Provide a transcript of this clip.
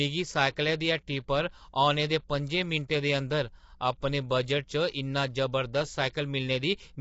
मिगी साइकलै दी हट्टी पर औने दे पं'जें मिंटें दे अंदर अपने बजटै च इन्ना जबरदस्त साइकल मिलने दी